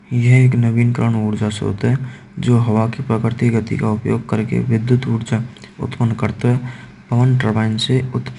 यह एक नवीन करण ऊर्जा स्रोत है। जो हवा के प्रकृति गति का उपयोग करके विद्युत ऊर्जा उत्पन्न करता है। पवन रामायण से उत्पन्न